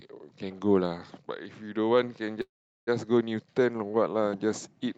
we can go lah but if you don't want then just go Newton or what lah just eat